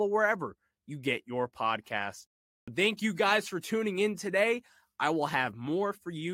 wherever you get your podcasts. thank you guys for tuning in today. I will have more for you